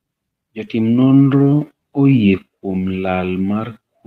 jotim nonro oyie kuom lal mar kute